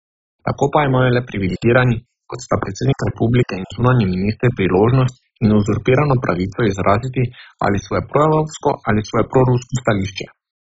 Tako pa imajo le privilegirani, kot sta predsednik republike in zunanji minister priložnost in uzurpirano pravico, izraziti ali svoje pro evropsko, ali svoje prorusko stališče.